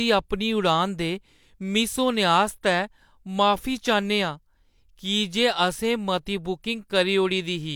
अपनी उड़ान दे मिस होने आस्तै माफी चाह्न्ने आं की जे असें मती बुकिंग करी ओड़ी दी ही